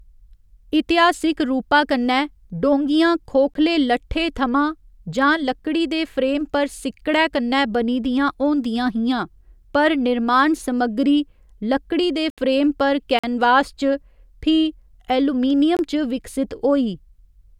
इतिहासिक रूपा कन्नै, डोंगियां खोखले लट्ठे थमां जां लकड़ी दे फ्रेम पर सिक्कड़ै कन्नै बनी दियां होंदियां हियां, पर निर्माण समग्गरी लकड़ी दे फ्रेम पर कैनवास च, फ्ही एल्यूमीनियम च विकसत होई।